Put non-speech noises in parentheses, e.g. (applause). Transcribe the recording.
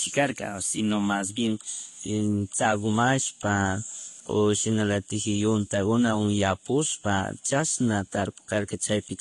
allichikarka, sino mas bien (hesitation) tzagmashpa o shinalatik yutaguna yapushpa chashna tarpugkarka chaypika